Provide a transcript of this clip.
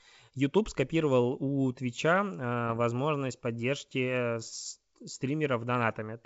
YouTube скопировал у Твича э, возможность поддержки э, с стримеров донатами. То